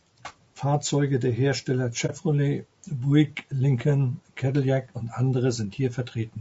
Fahrzeuge der Hersteller Chevrolet, Buick, Lincoln, Cadillac und andere sind hier vertreten.